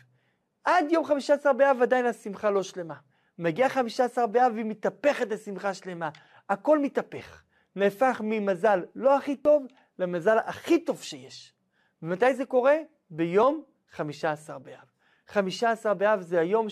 עד יום חמישה עשר באב עדיין השמחה לא שלמה. מגיע חמישה עשר באב והיא מתהפכת לשמחה שלמה. הכל מתהפך. נהפך ממזל לא הכי טוב למזל הכי טוב שיש. ומתי זה קורה? ביום חמישה עשר באב. חמישה עשר באב זה היום